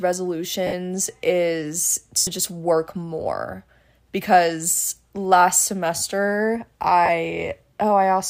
resolutions is to just work more because last semester I, oh, I